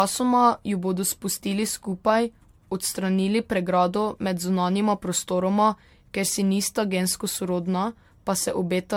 Sčasoma ju bodo spustili skupaj, odstranili pregrado med zunanjima prostoroma, ker si nista gensko sorodna, pa se obeta